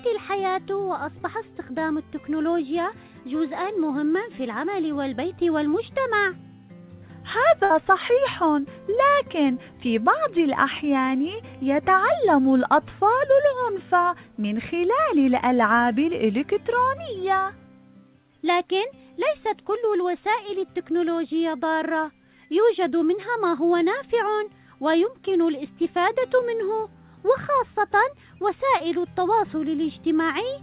الحياة وأصبح استخدام التكنولوجيا جزءاً مهماً في العمل والبيت والمجتمع هذا صحيح لكن في بعض الأحيان يتعلم الأطفال العنف من خلال الألعاب الإلكترونية لكن ليست كل الوسائل التكنولوجية ضارة يوجد منها ما هو نافع ويمكن الاستفادة منه وخاصة وسائل التواصل الاجتماعي